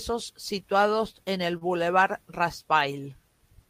situados en el bulevar Raspail.